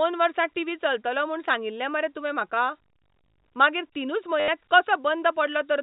दोन वर्सां टीव्ही चलतलो म्हूण सांगिल्लें मरे तुवें म्हाका? मागीर तिनूच म्हयन्यांत कसो बंद पडलो तर